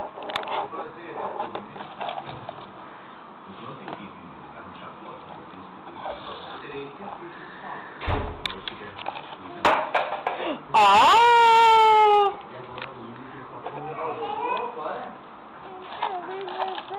terei ah!